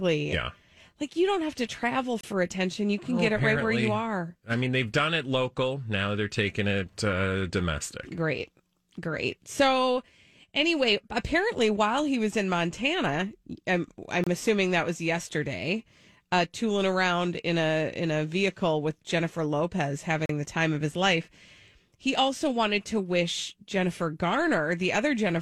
Yeah. Like you don't have to travel for attention; you can get it right where you are. I mean, they've done it local. Now they're taking it uh, domestic. Great, great. So anyway, apparently, while he was in Montana, I'm, I'm assuming that was yesterday, uh, tooling around in a in a vehicle with Jennifer Lopez, having the time of his life. He also wanted to wish Jennifer Garner, the other Jennifer